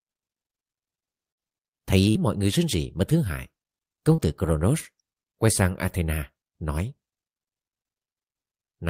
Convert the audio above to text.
Thấy mọi người rên rỉ mất thương hại Công tử Kronos quay sang Athena nói